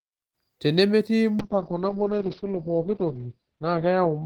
Tenemeti mpango nabo naitushulu pooki toki, na keyau